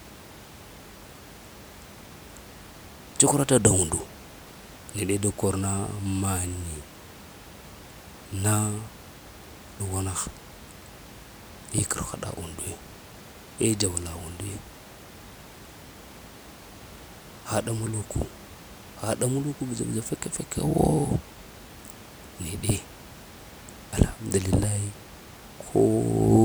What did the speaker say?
Cuhurata nda undu neɗe da korna maŋye na ɗughwana han eh karhaɗa unda ya eh jawala unda ya, ha ɗamalula ha ɗa maluka bja-bja fake-fake wo neɗe alhamdulillahi. Kooh